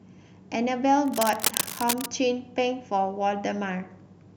Anabelle bought Hum Chim Peng for Waldemar